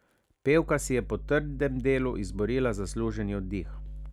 Pevka si je po trdem delu izborila zasluženi oddih.